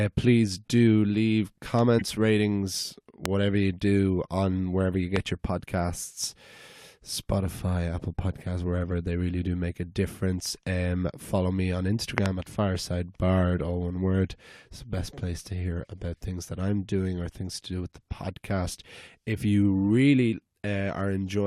please do leave comments, ratings, whatever you do on wherever you get your podcasts. Spotify, Apple Podcasts, wherever. They really do make a difference. Um, follow me on Instagram at Fireside Bard, all one word. It's the best place to hear about things that I'm doing or things to do with the podcast. If you really uh, are enjoying